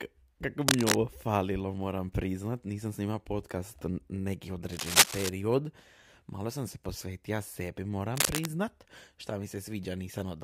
kako mi ovo falilo, moram priznat. Nisam snimao podcast neki određeni period. Malo sam se posvetio sebi, moram priznat. Šta mi se sviđa, nisam